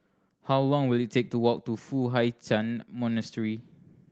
how long will it take to walk to Foo Hai Ch'an Monastery